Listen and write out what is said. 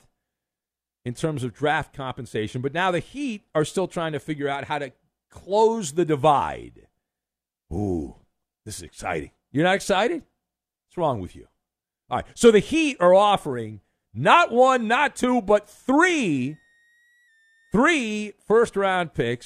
in terms of draft compensation. But now the Heat are still trying to figure out how to close the divide. Ooh, this is exciting. You're not excited? What's wrong with you? All right. So the Heat are offering not one, not two, but three, three first round picks